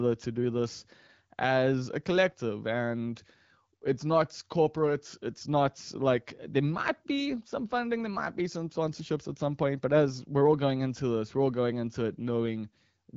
to do this as a collective. And it's not corporate. It's not like there might be some funding, there might be some sponsorships at some point, but as we're all going into this, we're all going into it knowing